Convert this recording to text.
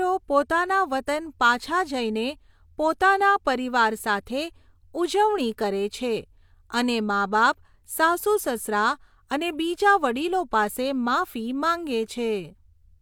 પોતાના વતન પાછા જઈને પોતાના પરિવાર સાથે ઉજવણી કરે છે અને માબાપ, સાસુ સસરા અને બીજા વડીલો પાસે માફી માંગે છે.